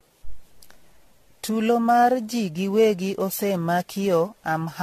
Tulo mar ji giwegi osemakio Amhara kod bombe mamoko e higni